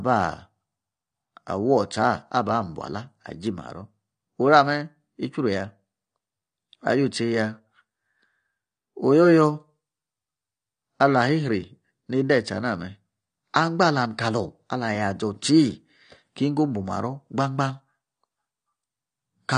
ba' awa- otsa aba' buala aji maro ora meh, itchru- ya alutseya oyoyor alahirri ibetse ana meh agba' alam kalor ala ya zor otsie, ki wongo bow maro gban gban ka